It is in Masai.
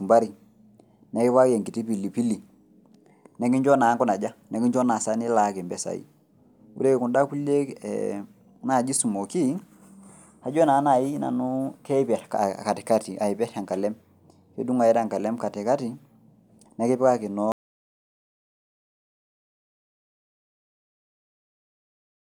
kachumbari nikipikaki enkiti pili pili, nikincho naa nkunaja? Nikincho inasa nilaaki impisai. Ore kundakulie naaji smooki, kajo naa naji nanu keiper kati kati tenkalem. Kedung ake tenkalem kati kati nikipikaki noo